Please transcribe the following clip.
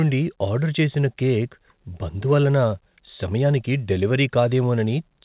నుండి ఆర్డర్ చేసిన కేక్, బంద్ వలన సమయానికి డెలివరీ కాదేమోనని